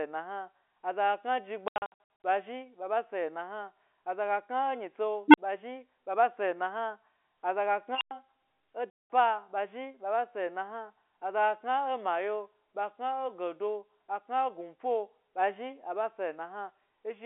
ena hna aza kna e jigba ɓa zhi ɓa ɓa si ena hna aza ga kna enyi tse ɓa zhi, ɓa ɓa si ena hna aza ga e dapa ɓa zhi ɓa ɓa si ena hna aza ga kna e maye ɓa kna e gedu o ɓa kna e gumpu'o ɓa zhi ɓa ɓa si ena hna ezhni